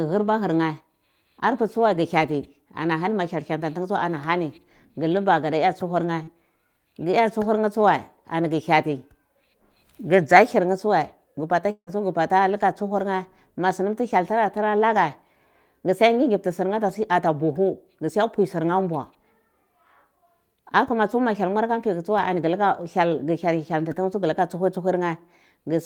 hurbazir nyeh arpae tsuwae guhyeti ana hani ma hyel yanti tina maalani gu luba gadaya tsuhurnhe guya tsuhurnye tsuwai ani gu hati gu dzahir na tsuwa gu bata hyeti mvor liku tsuhur nheh masu tu hyel tara ya taro laga gi siyo gimgimb ti sirna ata buhu siyo pwir sir nheh ambua akoma tsue mahyel yonti binai gulaka tsuhur nheh gu